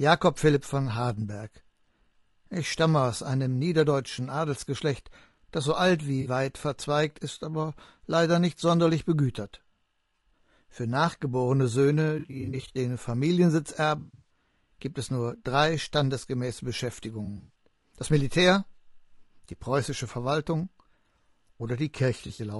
Jakob Philipp von Hardenberg. Ich stamme aus einem niederdeutschen Adelsgeschlecht, das so alt wie weit verzweigt ist, aber leider nicht sonderlich begütert. Für nachgeborene Söhne, die nicht den Familiensitz erben, gibt es nur drei standesgemäße Beschäftigungen. Das Militär, die preußische Verwaltung oder die kirchliche